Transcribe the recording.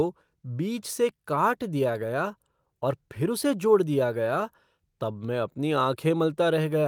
को बीच से काट दिया गया और फिर उसे जोड़ दिया गया तब मैं अपनी आँखें मलता रह गया।